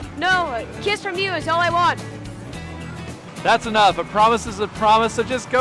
No, a kiss from you is all I want. That's enough. A promise is a promise, so just go